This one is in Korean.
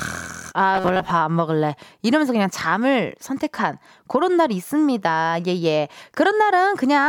아 몰라 밥 안 먹을래 이러면서 그냥 잠을 선택한 그런 날 있습니다 예예 예. 그런 날은 그냥